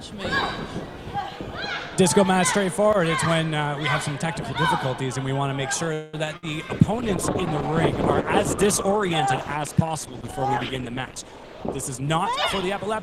means? disco match straightforward. It's when uh, we have some technical difficulties and we want to make sure that the opponents in the ring are as disoriented as possible before we begin the match. This is not for the epileptic